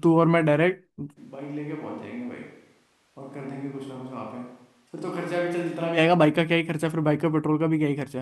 तू और मैं डायरेक्ट बाइक लेके पहुंच जाएंगे भाई और कर देंगे कुछ ना कुछ वहां पे फिर तो खर्चा भी चल जितना भी आएगा बाइक का क्या ही खर्चा फिर बाइक का पेट्रोल का भी क्या ही खर्चा